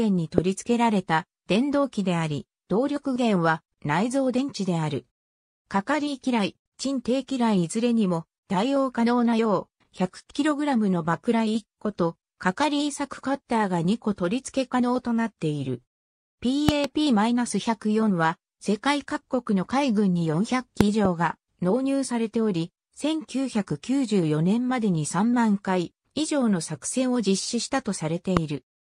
弦に取り付けられた電動機であり、動力源は内蔵電池である。係機雷、沈低機雷いずれにも対応可能なよう、100kg の爆雷1個と、係作カッターが2個取り付け可能となっている。PAP-104 は世界各国の海軍に400機以上が納入されており、1994年までに3万回以上の作戦を実施したとされている。